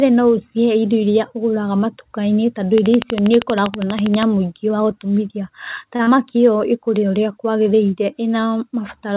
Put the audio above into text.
no ũcihe irio irĩa ũgũraga matuka-inĩ tondũ irio icio nĩ ikoragwo na hinya mũingĩ wa gũtumithia. Thamaki ĩyo ĩkũrĩa ũrĩa kwagĩrĩire ĩna mabataro